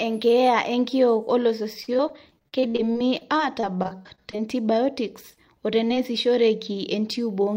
enkeeya enkiok olososio keidimi aatabak teantibiotics oteneesishoreki entube